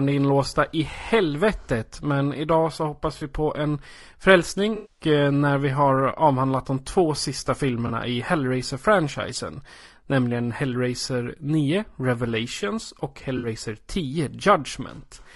inlåsta i helvetet men idag så hoppas vi på en frälsning eh, när vi har avhandlat de två sista filmerna i Hellraiser-franchisen. Nämligen Hellraiser 9 Revelations och Hellraiser 10 Judgment.